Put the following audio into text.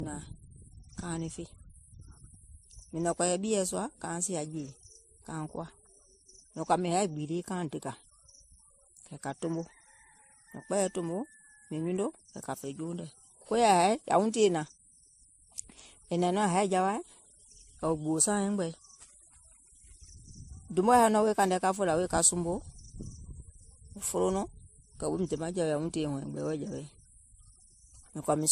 nyùnȧŋ kauŋ niŋ fè, mìŋ nɔ̀ŋ kɔ̀ɔ̀yɛ̀ ɓieɛ̀ sùȧ kauŋ sìà jèì kauŋ koȧ, mìŋ kɔ̀ȧ mìŋ haì gbììlìi kauŋ dèkȧ, kà kà toomo, mìŋ kpɛɛyɛ̀ tòmo mìŋ nyuno kɛ̀ kȧ fè jouŋ nɛ̀, e koya haì yà wuŋ tìyèe hnȧŋ, è hnȧŋ nɔŋ haì jawaì kɛ̀ wò gbùwò saaŋ yɛmgbɛ̀i, dùùm mɔɛ haì nɔŋ kȧìŋ nɛ wèè ka fòlȧ ka sumòò, mìŋ folo nɔŋ kɛ̀ wòim dè maŋjɛ̀wɛ è kȧ gbɛɛwɛ̀i, mìŋ kɔ̀ȧ mìŋ